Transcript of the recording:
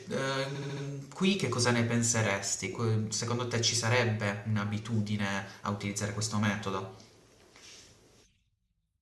ehm, qui che cosa ne penseresti? Que- Secondo te ci sarebbe un'abitudine a utilizzare questo metodo?